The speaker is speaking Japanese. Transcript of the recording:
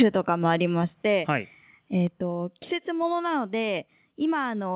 シュとかもありまして、はい、えっ、ー、と、季節ものなので、今、あの、